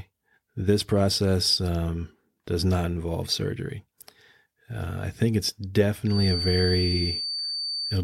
This process um, does not involve surgery. Uh, I think it's definitely a very, it'll